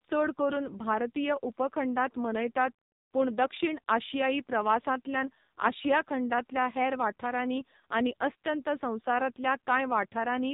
चड करून भारतीय उपखंडांत मनयतात पूण दक्षिण आशियाई प्रवासांतल्यान आशिया खंडांतल्या हेर वाठारांनी आनी अस्तंत संवसारांतल्या कांय वाठारांनीय